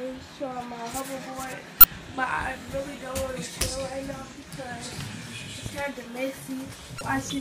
some my uh, hoverboard, but I really don't want to show right now because it's kind of messy. I should